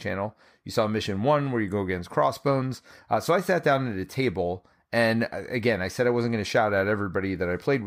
channel, you saw mission one where you go against Crossbones. Uh, so I sat down at a table and uh, again, I said I wasn't going to shout out everybody that I played